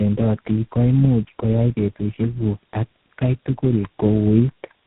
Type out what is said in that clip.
iwendoti koimuch koyai betusieguk atgaitugul kowuuit